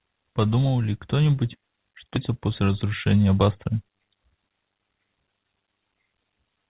Подумал ли кто-нибудь, что случится после разрушения Басры?